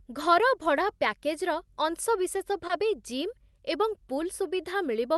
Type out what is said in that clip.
ଘର ଭଡ଼ା ପ୍ୟାକେଜ୍‌ର ଅଂଶବିଶେଷ ଭାବେ ଜିମ୍ ଏବଂ ପୁଲ୍ ସୁବିଧା ମିଳିବ